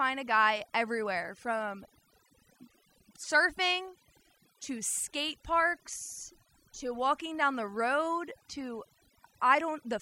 find a guy everywhere from surfing to skate parks to walking down the road to I don't the